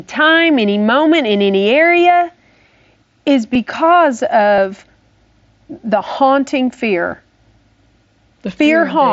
time, any moment, in any area, is because of the haunting fear. The fear, fear